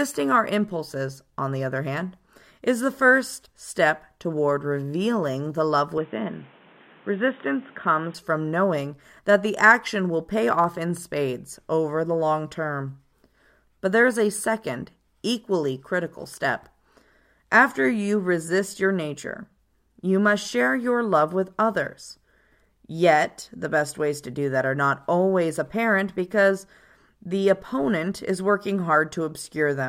Resisting our impulses, on the other hand, is the first step toward revealing the love within. Resistance comes from knowing that the action will pay off in spades over the long term. But there is a second, equally critical step after you resist your nature, you must share your love with others. Yet, the best ways to do that are not always apparent because the opponent is working hard to obscure